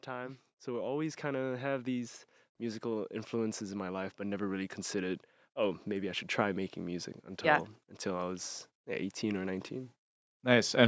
time. So I always kind of have these musical influences in my life, but never really considered. Oh, maybe I should try making music until yeah. until I was yeah, eighteen or nineteen. Nice. And